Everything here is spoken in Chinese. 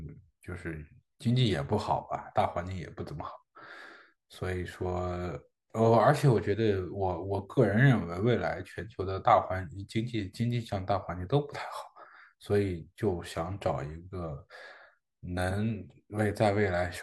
就是经济也不好吧，大环境也不怎么好，所以说，呃，而且我觉得我我个人认为，未来全球的大环经济经济上大环境都不太好。所以就想找一个能为在未来稍